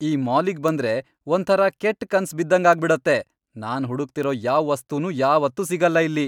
ಈ ಮಾಲಿಗ್ ಬಂದ್ರೆ ಒಂಥರ ಕೆಟ್ ಕನ್ಸ್ ಬಿದ್ದಂಗಾಗ್ಬಿಡತ್ತೆ, ನಾನ್ ಹುಡುಕ್ತಿರೋ ಯಾವ್ ವಸ್ತುನೂ ಯಾವತ್ತೂ ಸಿಗಲ್ಲ ಇಲ್ಲಿ.